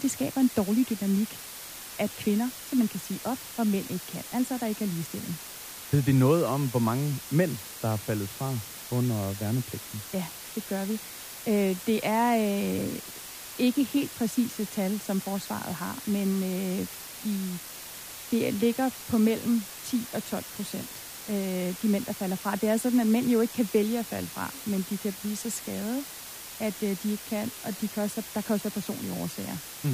det skaber en dårlig dynamik, at kvinder simpelthen kan sige op, og mænd ikke kan. Altså, der ikke er ligestilling. Ved vi noget om, hvor mange mænd, der er faldet fra under værnepligten? Ja, det gør vi. Øh, det er øh, ikke helt præcise tal, som forsvaret har, men øh, i, det ligger på mellem 10 og 12 procent, øh, de mænd, der falder fra. Det er sådan, at mænd jo ikke kan vælge at falde fra, men de kan blive så skadet, at øh, de ikke kan, og de kan også, der kan også være personlige årsager mm.